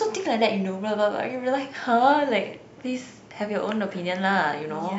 think like that you know blah blah blah but you're like !huh! like please have your own opinion lah you know